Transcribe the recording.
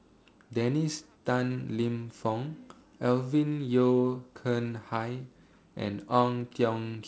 Dennis Tan Lip Fong Alvin Yeo Khirn Hai and Ong Tiong